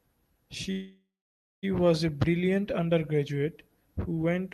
She was a brilliant undergraduate who went